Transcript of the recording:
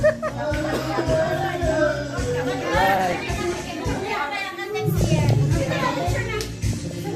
Alright.